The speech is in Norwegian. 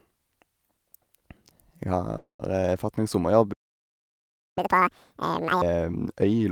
Jeg har fått meg sommerjobb ute på ei øy i